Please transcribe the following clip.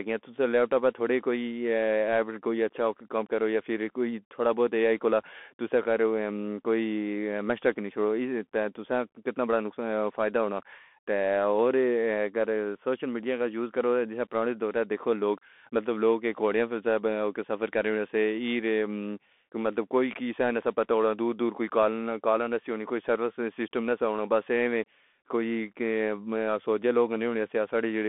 لگیاں نی۔ تساں لیپ ٹاپ آں تھوڑے جیہے کوئی ایہو جہے۔ کوئی چنگا کم کرو۔ فر تھوڑا جیہا اے آئی کولاں۔ مدد گنی چھوڑو۔ تساں کتنا وڈا نقصان۔ کتنا وڈا فائدہ ہوندا اے۔ ہور ایس سوشل میڈیا دا صحیح استعمال کرو۔ جیویں پرانے دور وچ، لوک گھوڑیاں تے سفر کردے ہوندے سن۔ کوئی کیہڑی خبر نہ ہوندی سی، دور دور تک کوئی رابطہ نہ ہوندا سی، کوئی سروس سسٹم نہ ہوندا سی۔ ایویں. سعودیہ دے لوک جیہڑے ہوندے سن، ساڈے جیہڑے